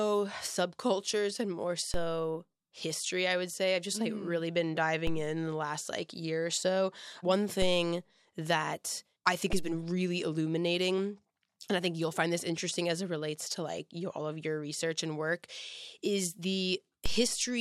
so subcultures and more so history, I would say. I've just like mm. really been diving in the last like year or so. One thing that I think has been really illuminating and I think you'll find this interesting as it relates to like you, all of your research and work is the history